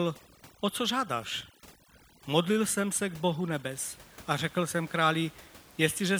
o co žádáš? Modlil jsem se k Bohu nebes a řekl jsem králi, jestliže